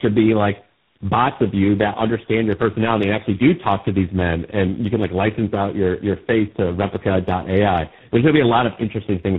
should be like bots of you that understand your personality and actually do talk to these men and you can like license out your your face to replika.ai there's going to be a lot of interesting things